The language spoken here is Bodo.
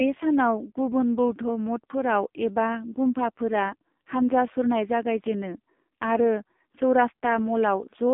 बे सानाव गुबुन बौद्ध मठफोराव एबा गुम्पाफोरा हानजा सुरनाय जागायजेनो आरो चौरास्ता म'लाव ज'